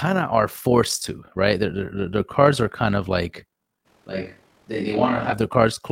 kind of are forced to, right? Their, their, their cards are kind of like like they, they want to have their cards close